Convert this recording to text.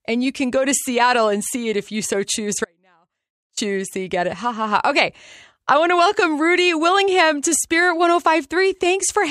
And you can go to Seattle and see it if you so choose Choose so you get it. Ha ha ha. Okay, I want to welcome Rudy Willingham to Spirit 1053. Thanks for